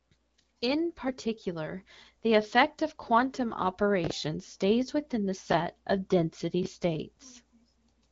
In particular, the effect of quantum operations stays within the set of density states.